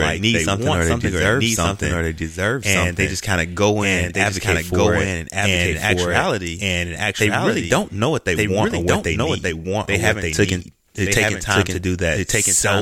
like they want something or they need something or they deserve something, and they just kind of go in and advocate for it. And in actuality, they really don't know what they want or what they need. They haven't taken uh, taken time